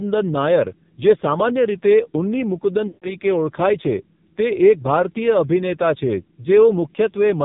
મુકુંદન નાયર, જે સામાન્ય રીતે ઉન્ની મુકુંદન તરીકે ઓળખાય છે, તે એક ભારતીય અભિનેતા છે જેઓ મુખ્યત્વે